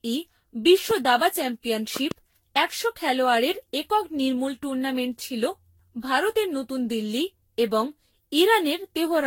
বিশ্ব দাবা চ্যাম্পিয়নশিপ একশো খেলোয়াড়ের একক নির্মূল টুর্নামেন্ট ছিল ভারতের নতুন দিল্লি এবং ইরানের তেহরানে।